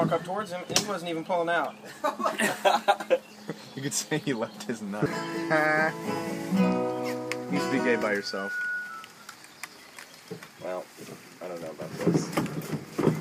walk up towards him, and he wasn't even pulling out. you could say he left his nut. you should be gay by yourself. Well, I don't know about this.